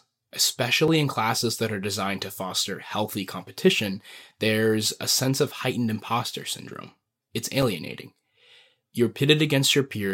especially in classes that are designed to foster healthy competition. There's a sense of heightened imposter syndrome. It's alienating. You're pitted against your